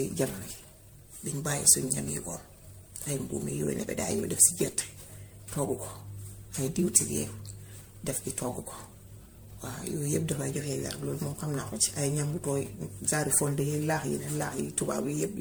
jamano ji, biñ bàyyee suñ ñam yi hoon, ay mbuum yi yooyu nebedaay def si gerte, hobu ko, hay diwtiir yooyu, def ci toggu ko. Waaw yooyu yépp dafaay joxe yaram. Loolu moom xam naa ko si. Ay ñam wu tooy genre i fonde yeek laax yeneen laaxi tubaab, yooy yépp